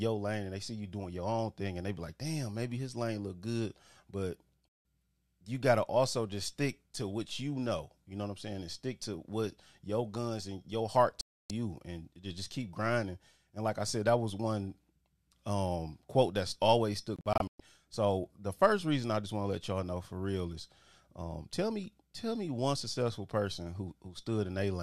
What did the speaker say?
your lane and they see you doing your own thing and they be like damn maybe his lane look good but you gotta also just stick to what you know you know what i'm saying and stick to what your guns and your heart you and just keep grinding and like i said that was one um, quote that's always stuck by me so the first reason i just want to let y'all know for real is um, tell me tell me one successful person who who stood in a